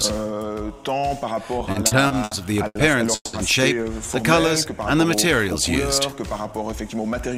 Euh, in terms of the appearance and shape, the colors and the materials used.